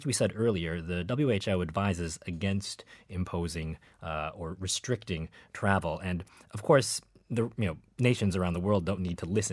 we said earlier, the WHO advises against imposing uh, or restricting travel, and of course, the you know nations around the world don't need to listen